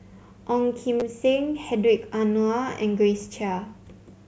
Ong Kim Seng Hedwig Anuar and Grace Chia